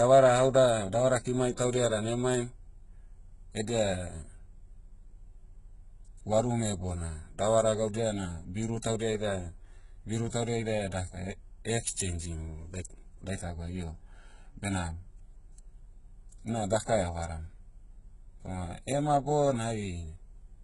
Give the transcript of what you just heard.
davara haoda- davara kimai tudia dan emaim, edia, gwarume bona davara gaudia na biru taudia ida- biru taudia ida e daka- e- exchange'im, dai- dai tagwa io. Bena, na daka evaram. Ma, ema bona hari,